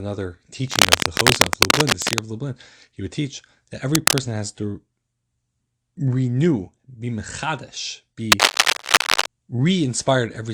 another teaching of the Chosa of Lublin, the seer of Lublin. He would teach that every person has to renew, be mechadesh, be re-inspired every